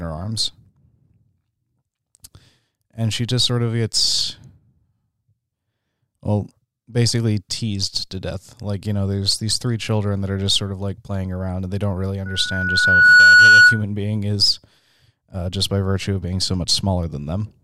her arms and she just sort of gets well basically teased to death like you know there's these three children that are just sort of like playing around and they don't really understand just how fragile a human being is uh, just by virtue of being so much smaller than them